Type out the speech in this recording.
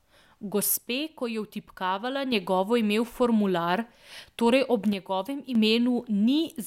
Gospe, ko je vtipkavala njegovo ime v formular, torej ob njegovem imenu ni